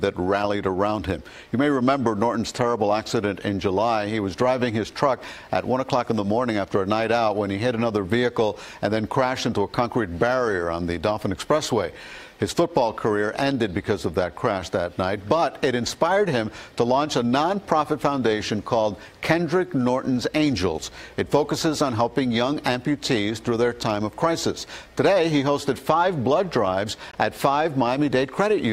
that rallied around him. You may remember Norton's terrible accident in July. He was driving his truck at 1 o'clock in the morning after a night out when he hit another vehicle and then crashed into a concrete barrier on the Dolphin Expressway. His football career ended because of that crash that night, but it inspired him to launch a nonprofit foundation called Kendrick Norton's Angels. It focuses on helping young amputees amputees through their time of crisis. Today, he hosted five blood drives at five Miami-Dade credit